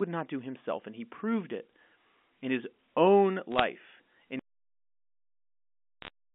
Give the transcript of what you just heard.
would not do himself, and he proved it in his own life, in